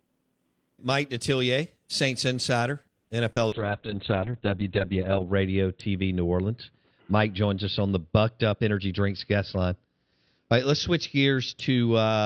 Mike Detillier, Saints Insider, NFL Draft Insider, WWL Radio TV New Orleans. Mike joins us on the Bucked Up Energy Drinks guest line. All right, let's switch gears to